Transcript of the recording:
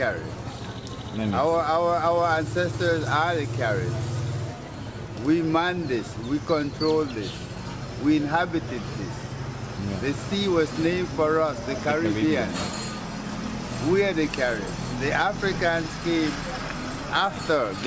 Caribs. Our our our ancestors are the carriers. We man this. We control this. We inhabited this. Yeah. The sea was named for us, the, the Caribbean. Caribbean. We are the Caribbean. The Africans came after.